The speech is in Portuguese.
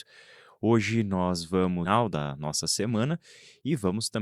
Hoje nós vamos final da nossa semana e vamos